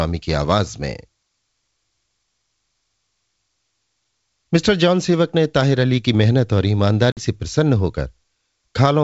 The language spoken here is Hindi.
की आवाज में मिस्टर जॉन सेवक ने ताहिर अली की मेहनत और ईमानदारी से प्रसन्न होकर खालों